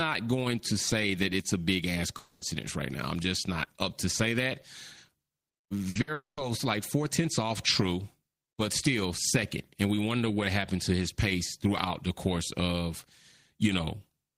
not going to say that it's a big ass coincidence right now. I'm just not up to say that. Very close, like four tenths off, true, but still second. And we wonder what happened to his pace throughout the course of, you know,